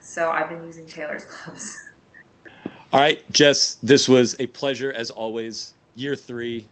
So I've been using Taylor's clubs. All right, Jess, this was a pleasure as always. Year three.